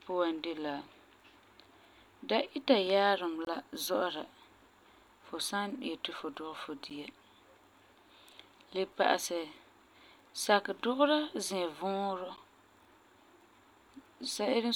puan de la: Da ita yaarum la zɔ'ɔra fu san yeti fu dugɛ fu dia. Le pa'asɛ, sakɛ dugera zɛvuurɔ. Se'ere n